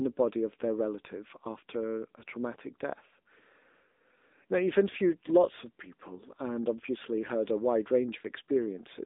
the body of their relative after a traumatic death. Now, you've interviewed lots of people and obviously heard a wide range of experiences.